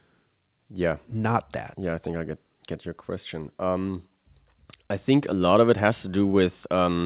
yeah not that yeah i think i get get your question um i think a lot of it has to do with um